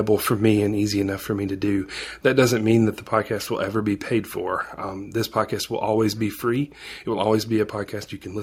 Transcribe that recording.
for me and easy enough for me to do. That doesn't mean that the podcast will ever be paid for. Um, this podcast will always be free. It will always be a podcast you can